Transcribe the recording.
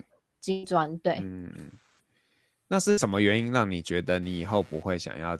精专。对，那是什么原因让你觉得你以后不会想要继